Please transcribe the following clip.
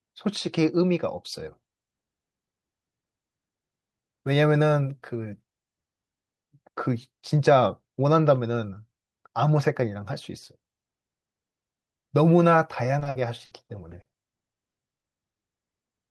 솔직히 의미가 없어요. 왜냐면은, 그, 그, 진짜 원한다면은 아무 색깔이랑 할 수 있어요. 너무나 다양하게 할 수 있기 때문에.